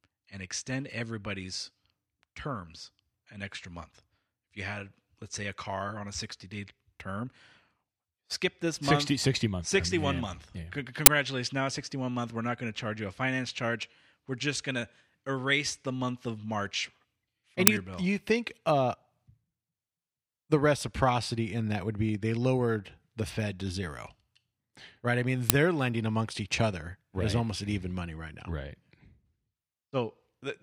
and extend everybody's terms an extra month. If you had, let's say, a car on a 60 day term, skip this month. 60, 60 61 yeah, month. Yeah. C- congratulations. Now, 61 month, we're not going to charge you a finance charge. We're just going to erase the month of March and you, bill. You think uh, the reciprocity in that would be they lowered the Fed to zero, right? I mean, they're lending amongst each other right. is almost at even money right now. Right. So